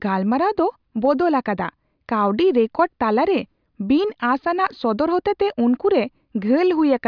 ᱜᱟᱞᱢᱟᱨᱟᱣ ᱫᱚ ᱵᱚᱫᱚᱞ ᱟᱠᱟᱫᱟ, ᱠᱟᱹᱣᱰᱤ ᱨᱮᱠᱚᱨᱰ ᱛᱟᱞᱟᱨᱮ ᱵᱤᱱᱼᱟᱸᱥ ᱟᱱᱟᱜ ᱥᱚᱫᱚᱨ ᱦᱚᱛᱮᱛᱮ ᱩᱱᱠᱩ ᱨᱮ ᱜᱷᱟᱹᱞ ᱦᱩᱭ